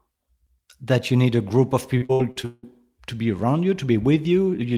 that you need a group of people to to be around you to be with you you